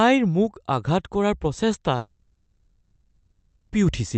তাইৰ মোক আঘাত কৰাৰ প্ৰচেষ্টাত কঁপি উঠিছিল।